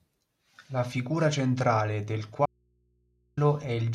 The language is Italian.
La figura centrale del quarto pannello è il già